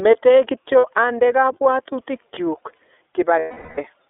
Mete kityo ande kabuatutik chuk kibageng'e